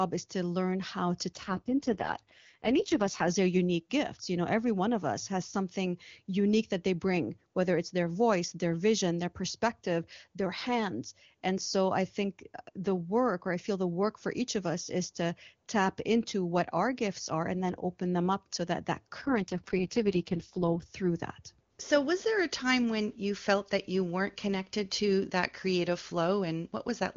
is to learn how to tap into that and each of us has their unique gifts you know every one of us has something unique that they bring whether it's their voice their vision their perspective their hands and so i think uh, the work or i feel the work for each of us is to tap into what our gifts are and then open them up so that that current of creativity can flow through that so, was there a time when you felt that you weren't connected to that creative flow, and what was that